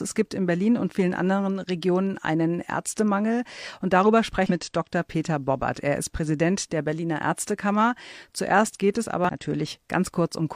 Es gibt in Berlin und vielen anderen Regionen einen Ärztemangel. Und darüber sprechen mit Dr. Peter Bobbert. Er ist Präsident der Berliner Ärztekammer. Zuerst geht es aber natürlich ganz kurz um